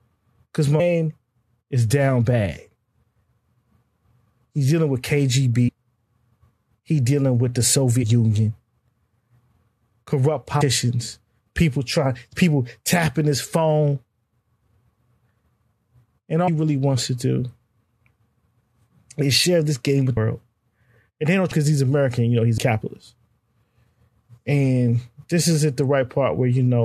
Because my man is down bad. He's dealing with KGB. He dealing with the Soviet Union. Corrupt politicians. People trying, people tapping his phone. And all he really wants to do they share this game with world. And they don't because he's American, you know, he's capitalist. And this is at the right part where, you know,